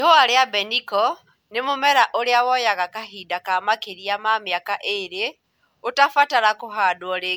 Ihũa rĩa mbeniko nĩ mũmera ũrĩa woyaga kahinda ka makĩrĩ ma mĩaka ĩrĩ ũtabatara kũhandwo